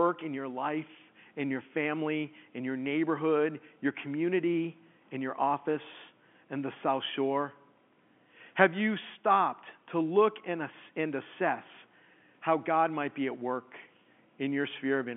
work in your life, in your family, in your neighborhood, your community, in your office? and the South Shore? Have you stopped to look and, assess how God might be at work in your sphere of